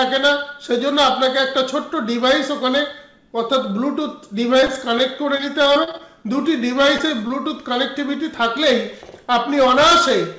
থাকে না সেজন্য আপনাকে একটা ছোট্ট ডিভাইস ওখানে অর্থাৎ ব্লুটুথ ডিভাইস কানেক্ট করে নিতে হবে দুটি ডিভাইসে ব্লুটুথ কানেক্টিভিটি থাকলেই আপনি অনায়াসে